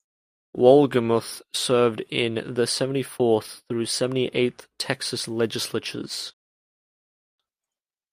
Wohlgemuth served in the Seventy-fourth through Seventy-eighth Texas Legislatures.